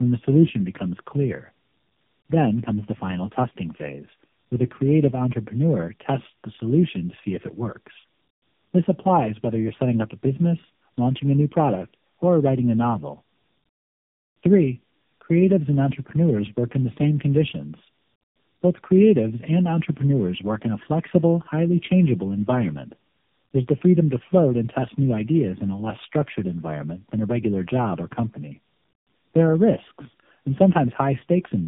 when the solution becomes clear. Then comes the final testing phase, where the creative entrepreneur tests the solution to see if it works. This applies whether you're setting up a business, launching a new product, or writing a novel. 3. Creatives and entrepreneurs work in the same conditions. Both creatives and entrepreneurs work in a flexible, highly changeable environment. There's the freedom to float and test new ideas in a less structured environment than a regular job or company. There are risks, and sometimes high stakes